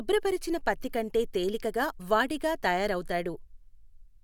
శుభ్రపరిచిన పత్తి కంటే తేలికగా వాడిగా తయారవుతాడు.